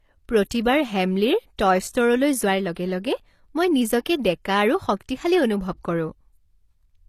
প্ৰতিবাৰ হেমলীৰ টয় ষ্ট'ৰলৈ যোৱাৰ লগে লগে মই নিজকে ডেকা আৰু শক্তিশালী অনুভৱ কৰোঁ!